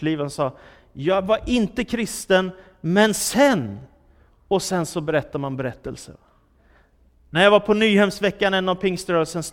liv. Och sa, jag var inte kristen, men sen... Och sen så berättar man berättelser. När jag var på Nyhemsveckan, en av pingströrelsens